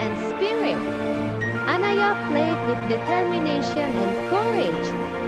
and spirit. Anaya played with determination and courage,